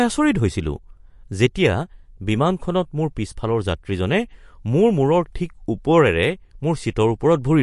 আচৰিত হৈছিলো যেতিয়া বিমানখনত মোৰ পিছফালৰ যাত্ৰীজনে মোৰ মূৰৰ ঠিক ওপৰেৰে মোৰ ছিটৰ ওপৰত ভৰি